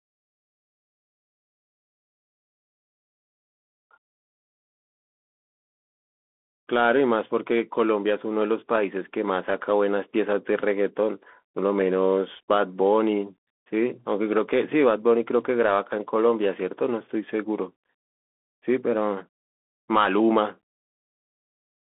claro, y más porque Colombia es uno de los países que más saca buenas piezas de reggaetón, por lo menos Bad Bunny, ¿sí? Aunque creo que, sí, Bad Bunny creo que graba acá en Colombia, ¿cierto? No estoy seguro, sí, pero Maluma,